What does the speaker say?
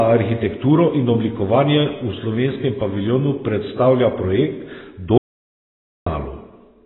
arhitekturo in oblikovanje v slovenskem paviljonu predstavlja projekt Dom Arzenalu.